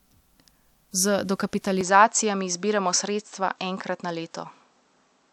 Z dokapitalizacijami zbiramo sredstva enkrat na leto.